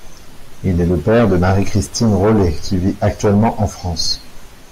Il est le père de Marie-Christine Rollet qui vit actuellement en France.